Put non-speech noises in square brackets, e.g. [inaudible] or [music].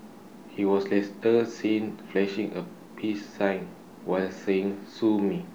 he was [unintelligible] seen flashing A peace sign while saying sue me